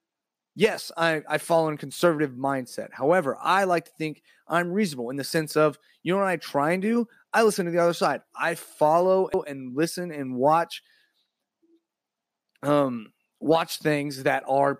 Yes, I, I follow a conservative mindset. However, I like to think I'm reasonable in the sense of, you know what I try and do? I listen to the other side. I follow and listen and watch um watch things that are